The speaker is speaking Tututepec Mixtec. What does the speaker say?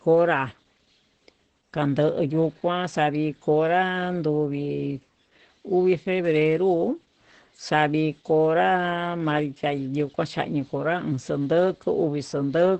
konrá kanduu yuu kuan xavii konrá, ndogui uvii febrero xavii konrá maikayu kuachavi konrá unxondoko uxondoko